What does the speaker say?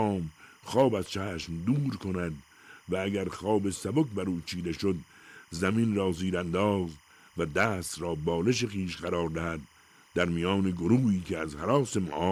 خواب از چشم دور کند و اگر خواب سبک بر او چیده شد زمین را زیر انداز و دست را بالش خیش قرار دهد در میان گروهی که از حراس معاد